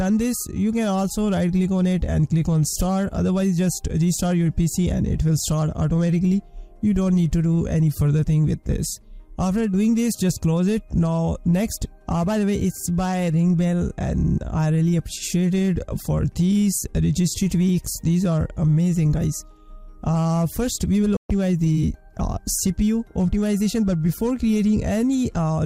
done this you can also right click on it and click on start otherwise just restart your pc and it will start automatically you don't need to do any further thing with this after doing this just close it now next uh, by the way it's by ring bell and i really appreciate it for these registry tweaks these are amazing guys uh, first we will optimize the uh, cpu optimization but before creating any uh,